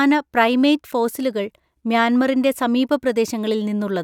Primate ഫോസിലുകൾ മ്യാൻമറിന്റെ സമീപ പ്രദേശങ്ങളിൽ നിന്നുള്ളതാണ്.